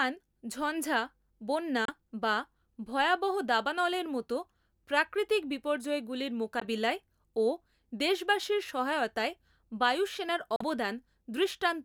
ঝঞ্ঝা, বন্যা বা ভয়াবহ দাবানলের মত প্রাকৃতিক বিপর্যয়গুলির মোকাবিলায় ও দেশবাসীর সহায়তায় বায়ুসেনার অবদান দৃষ্টান্তমূলক।